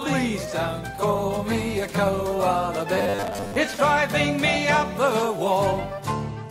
please don't call me a koala bear, it's driving me up the wall.